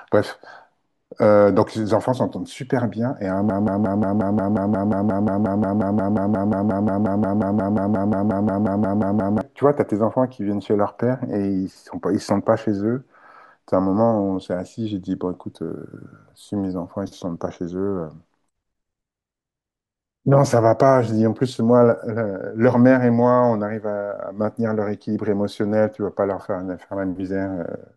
Bref, Euh, donc les enfants s'entendent super bien et à un moment tu vois, t'as tes enfants qui viennent chez leur père et ils sont pas, ils se sentent pas chez eux. C'est un moment où on s'est assis, j'ai dit bon écoute, euh, si mes enfants ils se sentent pas chez eux, euh, non ça va pas. Je dis en plus moi, la- la- leur mère et moi, on arrive à, à maintenir leur équilibre émotionnel. Tu vas pas leur faire, faire la misère. euh.